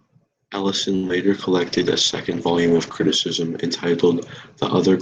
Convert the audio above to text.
Ellison later collected a second volume of criticism entitled "The Other